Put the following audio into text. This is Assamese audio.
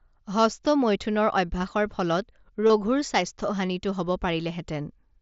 হস্তমৈথুনৰ অভ্যাসৰ ফলত ৰঘুৰ স্বাস্থ্য হানিতো হব পাৰিলেহেঁতেন